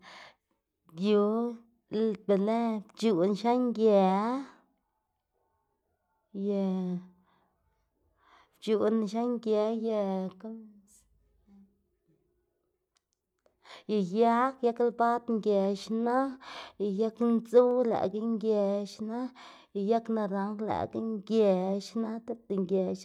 yu be lë pc̲h̲uꞌn xna ngë y pc̲h̲uꞌn xna ngë y y yag yag lbad ngë xna y yag ndzuw lëꞌkga ngë xna y yag naranj lëꞌkga ngë xna tipta ngë